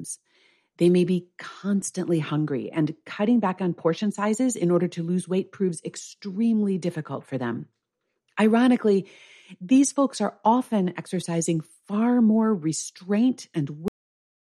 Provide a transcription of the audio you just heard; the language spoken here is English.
They may be constantly hungry, and cutting back on portion sizes in order to lose weight proves extremely difficult for them. Ironically, these folks are often exercising far more restraint and